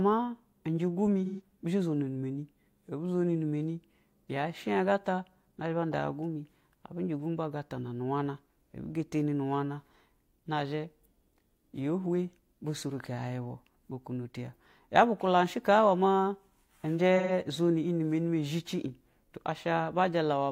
ma njɛ gumi bɛ zha zono nɛ mɛni, ɛbi zoni nɛ nami, yan shan sata na zha ba nda ya sumi, abn njɛ sumi nazhɛ ba satana nu wane, ɛbi sateni nu wane nazhɛ yɛ hwɛ, ba surako y`a iyi bu, bu kuno tiya ya bu kulani shi ka wa ma njɛ izwna ehnɛ mɛni ma ezhchi in asha ba jala